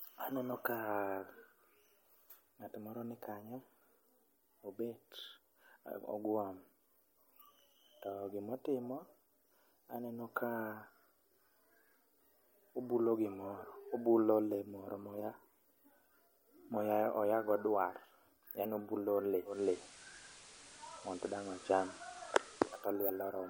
aneno ka ng'at moro nikanyo, obet , ogwom to gima otimo, aneno ka obulo gimoro, obulo lee moro moya moyago dwar. En obulo le mondo dang' ocham ,kata olielo rombo.